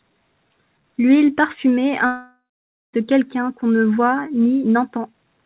L'huile parfumée de quelqu'un qu'on ne voit, ni n'entend.